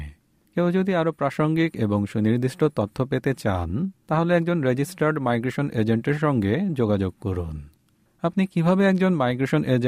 কেউ যদি আরও প্রাসঙ্গিক এবং সুনির্দিষ্ট তথ্য পেতে চান তাহলে একজন রেজিস্টার্ড মাইগ্রেশন এজেন্টের সঙ্গে যোগাযোগ করুন আপনি কিভাবে একজন মাইগ্রেশন এজেন্ট